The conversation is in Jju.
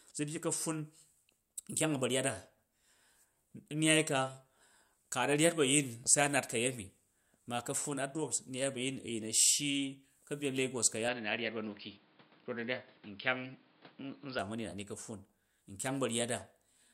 zu̱ byyi ka̱pffun nkyang wa ba̱ryat da nnyai ka, ka nu ryyat bu̱ ayin se a nat ka̱yemi, ma ka̱pffun a drok u ryyat bu̱ a̱yin, a̱yin a shyi ka̱byen lagos ka̱yeni ni a̱ ryyat ba nu ki rot anza, nkyang zamani na ni ka̱pffun nkyang ba̱ryyat da,